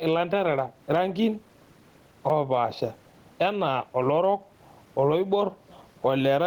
ilanterera irankin oo pasha enaa olorok, oloibor, olerai,